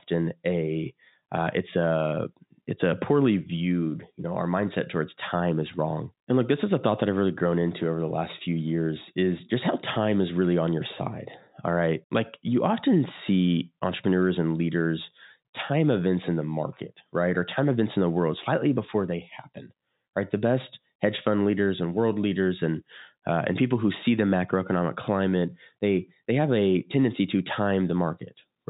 often a uh, it's a it's a poorly viewed you know our mindset towards time is wrong and look this is a thought that i've really grown into over the last few years is just how time is really on your side all right like you often see entrepreneurs and leaders time events in the market right or time events in the world slightly before they happen right the best hedge fund leaders and world leaders and uh, and people who see the macroeconomic climate, they they have a tendency to time the market,